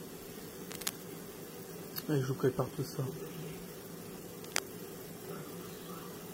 Et je vous prépare tout ça.